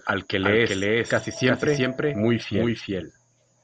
al que le es, casi siempre, muy fiel.